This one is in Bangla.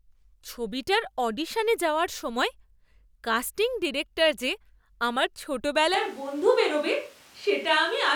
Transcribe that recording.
ছবিটার অডিশনে যাওয়ার সময় কাস্টিং ডিরেক্টর যে আমার ছোটবেলার বন্ধু বেরোবে সেটা আমি